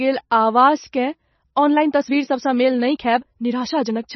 गेल आवासकेँ ऑनलाइन तस्वीरसभसँ मेल नहि खाएब निराशाजनक